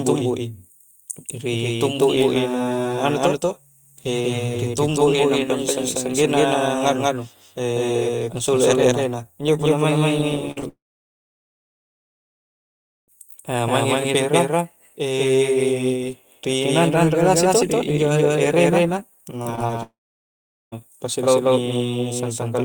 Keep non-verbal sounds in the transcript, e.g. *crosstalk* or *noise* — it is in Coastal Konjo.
tumbuk i, ri tumbuk i na anu toh, *hesitation* ri tumbuk i nampa injo sang-sanggenna a nganu *hesitation* angsuluk erena, injo punna maing ri *hesitation* maing i ri pera *hesitation* rinanro ri galasi toh ri injo e-ere na, na ripasilaukmi santang